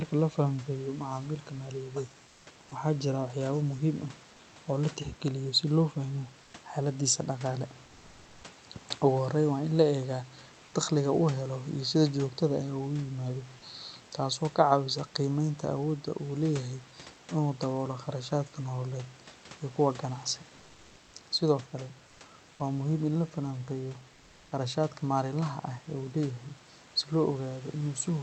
Marka la falanqeeyo macamilka maaliyadeed, waxaa jira waxyaabo muhiim ah oo la tixgeliyo si loo fahmo xaaladdiisa dhaqaale. Ugu horreyn, waa in la eegaa dakhliga uu helo iyo sida joogtada ah ee uu u yimaado, taasoo ka caawisa qiimeynta awoodda uu u leeyahay in uu daboolo kharashaadka nololeed iyo kuwa ganacsi. Sidoo kale, waa muhiim in la falanqeeyo kharashaadka maalinlaha ah ee uu leeyahay si loo ogaado in uu si